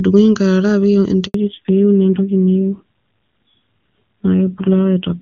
nadumuni nkarara apik enterit peipik entoki niyieu, nakebulu ake